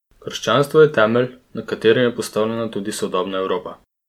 Krščanstvo je temelj, na katerem je postavljena tudi sodobna Evropa.